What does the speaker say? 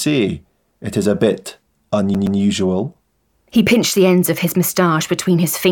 say, it is a bit unusual. He pinched the ends of his moustache between his